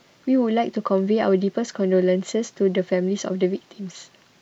we would like to convey our deepest condolences to the families of the victims